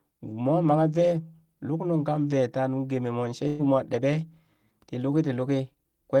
mwa manghe vee luk nungkan vee ta nungemee mon shee yoo mwa ɗebee ti luki ti luki kwen